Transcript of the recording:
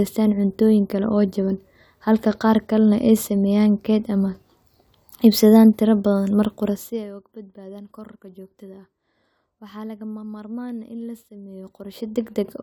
ujeestaan cuntooyin kale oo jaban, halka qaar kalena aay sameeyaan keed ama iibsadaan tira badan mar qura si aay ooga badbaadan kororka joogtada ah, waxaa lagama maarmaan ah in lasameeyo qorsha dagdag ah